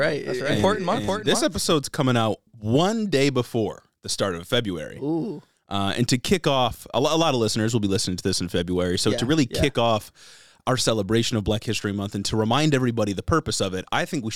Month. That's right. Important and month. This episode's coming out one day before the start of February. Ooh. Uh, and to kick off, a, lo- a, lot of listeners will be listening to this in February. So yeah, to really yeah. kick off our celebration of Black History Month and to remind everybody the purpose of it, I think we